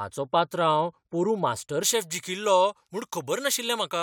हाचो पात्रांव पोरुं मास्टरशेफ जिखील्लो म्हूण खबर नाशिल्लें म्हाका!